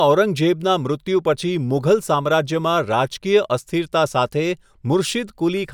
ઔરંગઝેબના મૃત્યુ પછી મુઘલ સામ્રાજ્યમાં રાજકીય અસ્થિરતા સાથે, મુર્શીદ કુલી